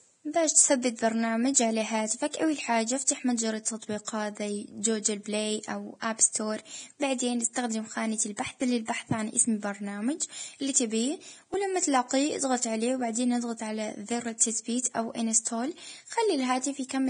اه أول حاجة أدخل على متجر التطبيقات جوجل بلاي أو آب ستور، اه أكتب أسم التطبيق في خانة البحث، أضغط علي تثبيت أو